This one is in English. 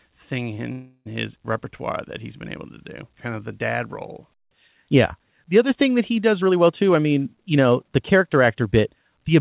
thing in his repertoire that he's been able to do, kind of the dad role. Yeah. The other thing that he does really well too, I mean, you know, the character actor bit, the